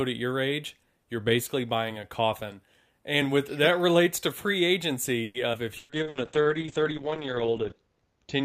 at your age, you're basically buying a coffin." And with that relates to free agency of if you're giving a 30, 31 year old a 10